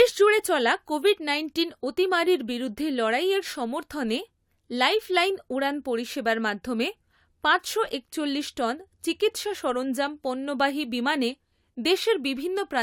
দেশজুড়ে চলা covid nineteen অতিমারীর বিরূদ্ধে লড়াইয়ের সমর্থনে লাইফলাইন উড়ান পরিষেবার মাধ্যমে, পাঁচশো একচল্লিশ টন চিকিৎসা সরঞ্জাম পণ্যবাহী বিমানে দেশের বিভিন্ন